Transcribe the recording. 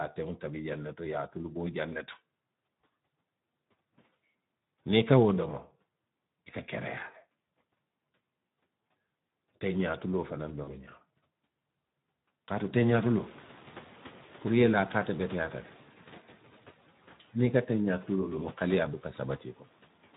a teŋo tabi jaŋ ne to, i ye a tulu boo jaŋ ne to, niŋ i ka wo domo, i ka kereyaa le. Teŋ ňaa tuloo fanaŋ be wo xaa le. Kaatu teŋ ňaa tuloo, puru i ye laa ko ate beteyaata le. niŋ i ka teŋ xaa tuloo domo. kiliyaa buka sabati i kono.